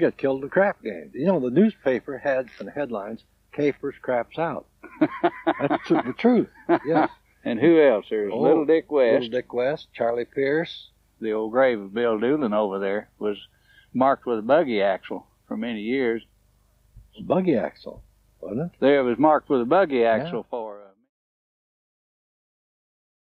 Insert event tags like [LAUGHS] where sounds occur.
got killed in a crap game. You know, the newspaper had some headlines, Capers craps out. That's the truth. Yes. [LAUGHS] and who else? There's oh, Little Dick West. Little Dick West, Charlie Pierce. The old grave of Bill Doolin over there was marked with a buggy axle for many years. Buggy axle? wasn't it? There, it was marked with a buggy axle yeah. for uh, many years. You knew who mm-hmm. has it?